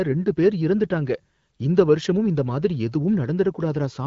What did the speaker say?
ரெண்டு பேர் இறந்துட்டாங்க! இந்த வருஷமும் இந்த மாதிரி எதுவும் நடந்திடக் கூடாதுடா,